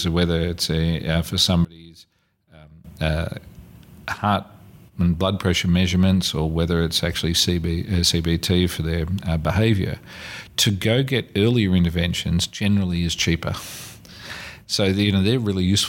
whether it's a, uh, for somebody's um, uh, heart and blood pressure measurements, or whether it's actually CB, uh, CBT for their uh, behaviour, to go get earlier interventions generally is cheaper. So the, you know they're really useful